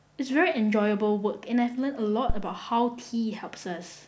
it's very enjoyable work and I've learnt a lot about how tea helps us